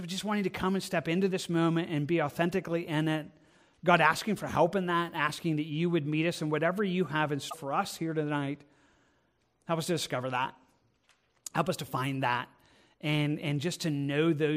just wanting to come and step into this moment and be authentically in it. God, asking for help in that, asking that you would meet us and whatever you have in store for us here tonight. Help us to discover that. Help us to find that and, and just to know those